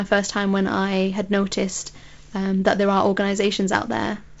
first time when I had noticed um, that there are organisations out there